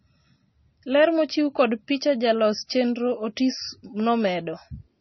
ler mochiw kod picha, jalos chenro Otis nomedo